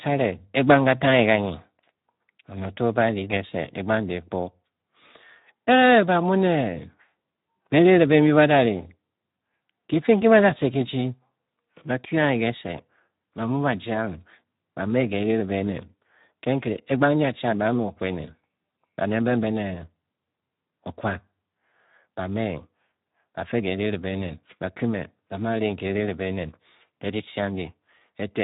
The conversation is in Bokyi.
sare egbang kata ghrganyi, oned oto o ba a ri kese egbang dehkpo e e ba mu ne be-er ribe mbi ba da ri ki fi nki ba da tcr kijii ba kyi anyi ke se ba mu ba jang me be-er ribe enen ke ke bgbang-nyiachad ba a me okwa enen baned mbe be e ne okwa ba mě ba fe ke-e riribe enen ba kyu mme ba mu a rying ke-eriri be enen ke ditce andi te te.